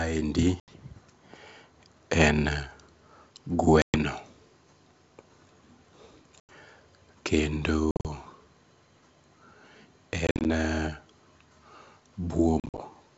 Maendi en gweno. Kendo en buomb